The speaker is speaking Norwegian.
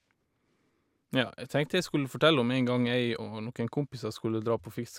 Ja, jeg tenkte jeg skulle fortelle om en gang jeg og noen kompiser skulle dra på